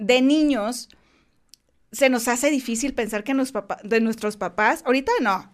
de niños se nos hace difícil pensar que de nuestros papás, ahorita no,